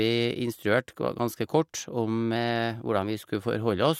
vi instruert kwa ganske kort om hvordan vi skulle forholde oss.